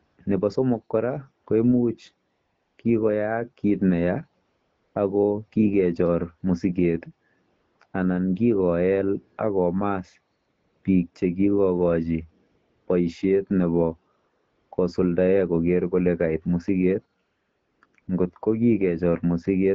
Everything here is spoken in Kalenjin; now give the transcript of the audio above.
Nebo somok ko imuch kikoyaak kit neya akokikechor musiket anan kikomaas bik.